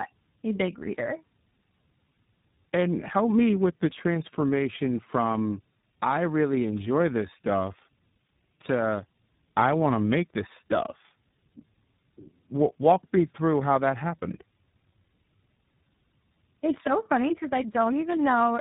a big reader. And help me with the transformation from I really enjoy this stuff to I want to make this stuff. W- walk me through how that happened. It's so funny because I don't even know